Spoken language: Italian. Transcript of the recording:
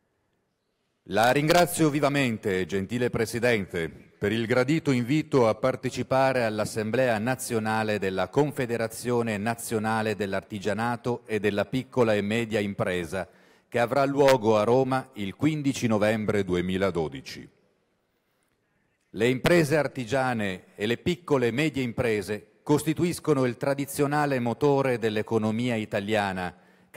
La ringrazio vivamente, gentile Presidente, per il gradito invito a partecipare all'Assemblea nazionale della Confederazione nazionale dell'artigianato e della piccola e media impresa, che avrà luogo a Roma il 15 novembre 2012. Le imprese artigiane e le piccole e medie imprese costituiscono il tradizionale motore dell'economia italiana,